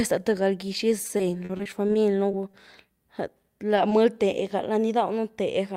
la thë galgýx gizeny loh rá xfamily nu’ láh mëly téga, lá ni gydawnu’ tega